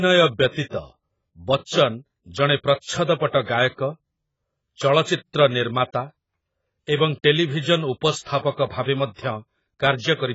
ବ୍ୟତୀତ, ବଚ୍ଚନ ଜଣେ ପ୍ରଚ୍ଛଦପଟ ଗାୟକ, ଚଳଚ୍ଚିତ୍ର ନିର୍ମାତା ଏବଂ ଟେଲିଭିଜନ ଉପସ୍ଥାପକ ଭାବେ ମଧ୍ୟ କାର୍ଯ୍ୟ